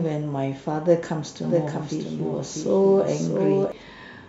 when my father comes to know of it he was so angry